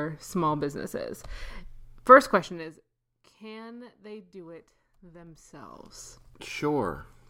small businesses. First question is can they do it themselves? Sure.